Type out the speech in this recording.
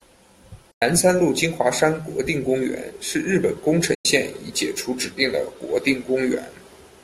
南三陆金华山国定公园是日本宫城县已解除指定的国定公园。